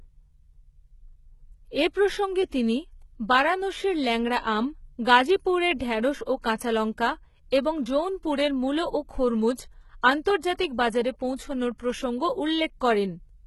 এ প্রসঙ্গে তিনি বারাণসীর ল্যাংড়া আম, গাজীপুরের ঢ্যাড়শ ও কাঁচালঙ্কা এবং জৌনপুরের মুলো ও খরবুজ আন্তর্জাতিক বাজারে পৌঁছনোর প্রসঙ্গ উল্লেখ করেন।